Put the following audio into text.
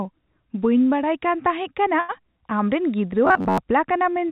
! ᱵᱟᱹᱧ ᱵᱟᱰᱟᱭ ᱠᱟᱱ ᱛᱟᱦᱮᱸ ᱠᱟᱱᱟ ᱟᱢᱨᱮᱱ ᱜᱤᱫᱽᱨᱟᱹᱣᱟᱜ ᱵᱟᱯᱞᱟ ᱠᱟᱱᱟ